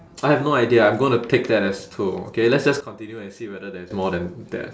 I have no idea I'm gonna take that as two okay let's just continue and see whether there is more than that